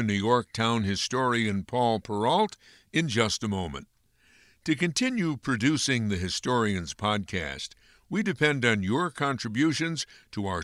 New York town historian Paul Perreault in just a moment. To continue producing the Historians Podcast, we depend on your contributions to our